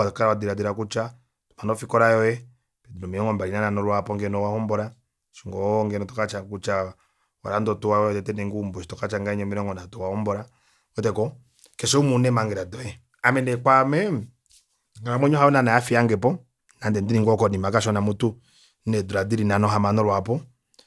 owakaa todilaadila kutya tomane ofikola yoye pomido omilongo mbali nanhano ngeno owahombola eshi ngoo ngeno tokatya kutya owalanda otuwa yoye tete nenge eumbo eshi tokatya ngahenya omilongo nhatu owahombola ouweteko keshe umwe ouna eemangela doye. ame neekwaame onghalamwenyo hayo naana yafiyangepo nande ndili ngoo konima kashona mutu needula dili nhano hamano lwaapo